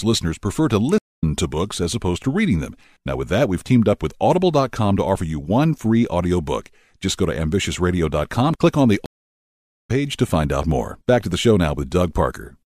listeners prefer to listen to books as opposed to reading them. Now, with that, we've teamed up with Audible.com to offer you one free audiobook. Just go to ambitiousradio.com, click on the page to find out more. Back to the show now with Doug Parker.